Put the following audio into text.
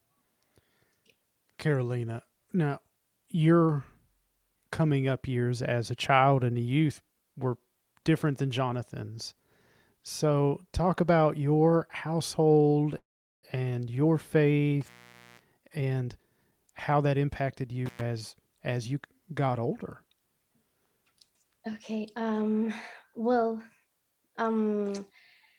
Carolina, now your coming up years as a child and a youth were different than Jonathan's. So, talk about your household and your faith and how that impacted you as as you got older. Okay. Um well, um,